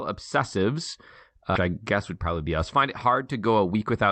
obsessives uh, guess would probably be us, find it hard to go a week without